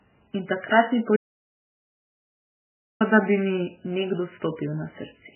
In takrat mi poide kot da bi mi nekdo stopil na srce.